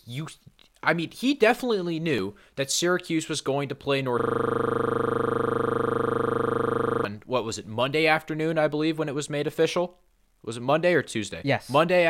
you I mean, he definitely knew that Syracuse was going to play on what was it, Monday afternoon, I believe, when it was made official. Was it Monday or Tuesday? Yes. Monday